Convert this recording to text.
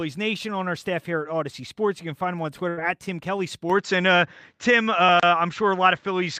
Phillies Nation, on our staff here at Audacy Sports. You can find him on Twitter at Tim Kelly Sports. And uh, Tim, uh, I'm sure a lot of Phillies coverage